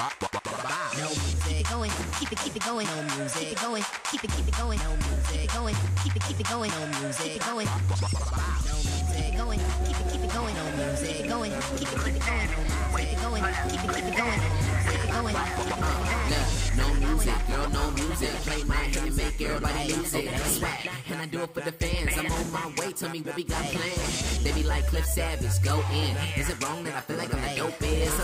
No music. going. Keep it, keep it going. No music. going. Keep it, keep it going. No music. going. Keep it, keep it going. No music. going. No music. going. Keep going on music, going, keep it, keep it going going, keep it, keep it going going. no music, girl, no music. Play my hit and make everybody lose it. Swag, and I do it for the fans. I'm on my way, tell me what we got planned. They be like Cliff Savage, go in. Is it wrong that I feel like I'm the dopest?